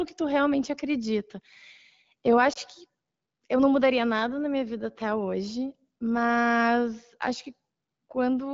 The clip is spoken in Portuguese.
que tu realmente acredita. Eu acho que eu não mudaria nada na minha vida até hoje, mas acho que quando